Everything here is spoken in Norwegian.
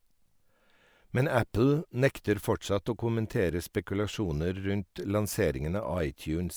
Men Apple nekter fortsatt å kommentere spekulasjoner rundt lanseringen av iTunes